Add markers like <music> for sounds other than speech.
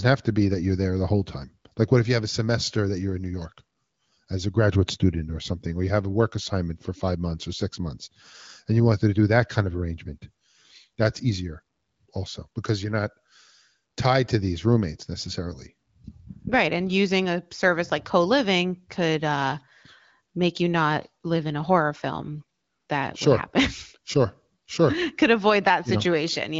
have to be that you're there the whole time like, what if you have a semester that you're in New York as a graduate student or something, or you have a work assignment for five months or six months, and you wanted to do that kind of arrangement? That's easier also because you're not tied to these roommates necessarily. Right. And using a service like co living could uh, make you not live in a horror film that sure. would happen. <laughs> sure. Sure. could avoid that situation, you